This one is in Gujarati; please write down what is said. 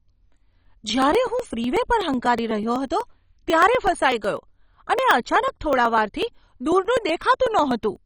જ્યારે હું ફ્રીવે પર હંકારી રહ્યો હતો ત્યારે ફસાઈ ગયો અને અચાનક થોડાં વારથી દૂરનું દેખાતું નહોતું.